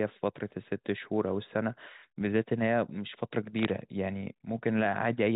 في فترة الست شهور او السنة بالذات ان هي مش فترة كبيرة يعني ممكن لا عادي اي